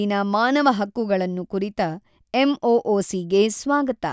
ಮಾನವ ಹಕ್ಕುಗಳನ್ನು ಕುರಿತ ಎಮ್ಓಓಸಿ ಗೆ ಸ್ವಾಗತ.